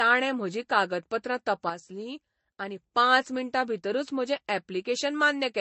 ताणें म्हजीं कागदपत्रां तपासलीं आनी पांच मिण्टाभितरूच म्हजें ऍप्लिकेशन मान्य केलें.